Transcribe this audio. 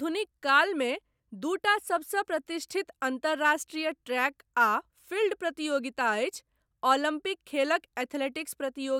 आधुनिक कालमे दूटा सबसँ प्रतिष्ठित अन्तर्राष्ट्रीय ट्रैक आ फील्ड प्रतियोगिता अछि ओलम्पिक खेलक एथलेटिक्स प्रतियोगिता